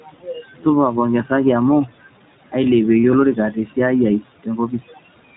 supa pongesaki amu ailepieki olorika te siai aai tenkopis